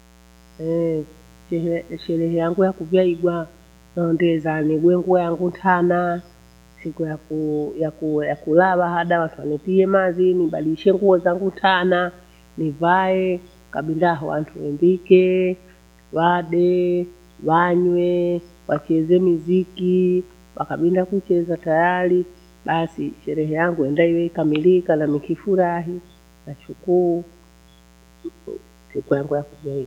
Ehe! shehe sherehe yangu yakuzaigwa hondeza ningwe nguo yangu tana. Siku yakuu yakuu yakulalwa hada wakanitie mathi nibadilishe nguo zangu tanaa. Nivae kabindaha wandu wembikee, wadee, wanywee, wacheze miziki, wakabinda kucheza tayari basi sherehe yangu enda iwe ikamilika, namikifurahi nashukuru. Siku yangu yakuzaigwa.